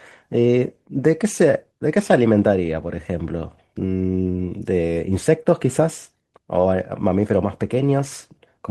Eh, ¿de qué se, de qué se alimentaría, por ejemplo? Mm, ¿de insectos quizás? ¿O eh, mamíferos más pequeños,